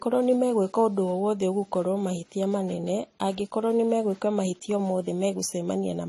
nĩmegwika ũndũ o wothe ũgũkorwo mahitia manene, angĩkorwo nĩmegwika mahitia omothe nĩ magũcemania na